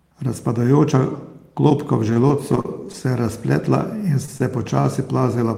Razpadajoča klobka v želodcu se je razpletla in se počasi plazila